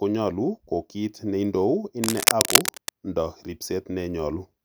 kkonyolu ko kit neindou ine agondo ripset ne nyolu.